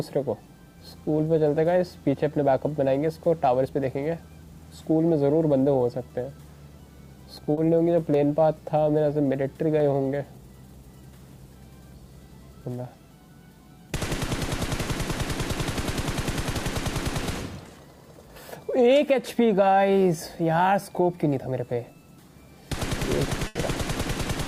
दूसरे को स्कूल पे चलते गए पीछे अपने बैकअप बनाएंगे इसको टावर्स पे देखेंगे स्कूल में ज़रूर बंदे हो सकते हैं स्कूल में होंगे जब प्लेन पाथ था मेरा से मिलिट्री गए होंगे एक एच पी गाइस यार स्कोप क्यों नहीं था मेरे पे मेरा